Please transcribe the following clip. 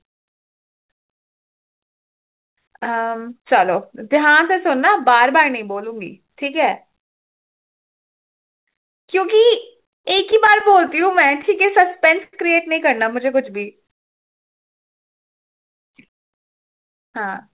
अम, चलो ध्यान से सुनना बार बार नहीं बोलूंगी ठीक है क्योंकि एक ही बार बोलती हूँ मैं ठीक है सस्पेंस क्रिएट नहीं करना मुझे कुछ भी हाँ